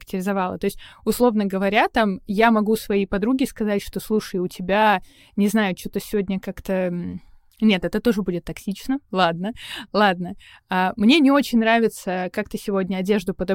охарактеризовала. То есть, условно говоря, там я могу своей подруге сказать, что, слушай, у тебя, не знаю, что-то сегодня как-то... Нет, это тоже будет токсично. Ладно, ладно. А, мне не очень нравится, как ты сегодня одежду